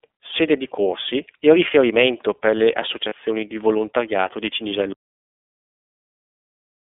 Sede di corsi e riferimento per le associazioni di volontariato di Cinisello